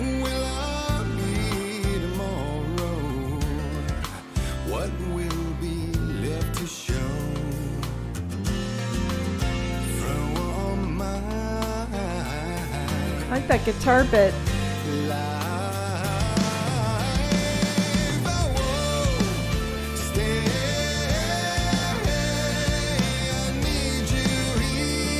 like that guitar bit.